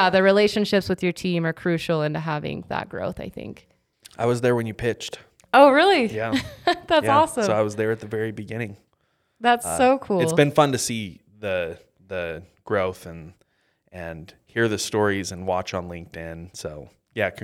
the relationships with your team are crucial into having that growth i think i was there when you pitched Oh, really? Yeah. That's yeah. awesome. So I was there at the very beginning. That's uh, so cool. It's been fun to see the the growth and and hear the stories and watch on LinkedIn. So yeah,